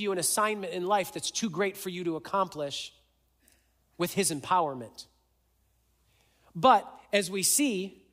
you an assignment in life that's too great for you to accomplish with His empowerment. But as we see